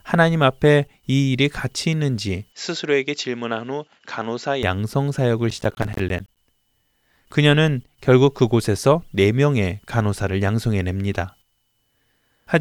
하나님 앞에 이 일이 가치 있는지 스스로에게 질문한 후 간호사 양성 사역을 시작한 헬렌. 그녀는 결국 그곳에서 4명의 간호사를 양성해냅니다.